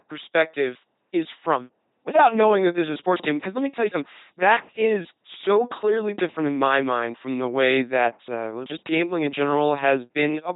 perspective is from without knowing that this is sports game, because let me tell you something that is so clearly different in my mind from the way that uh, well just gambling in general has been